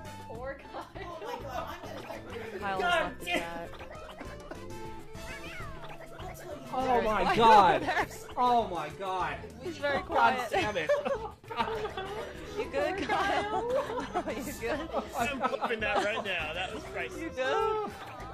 Oh my god, I'm gonna Kyle god Oh my god! Oh my god! He's very oh, quiet. God damn it! You good, Kyle? I'm pooping that right now. That was crazy. You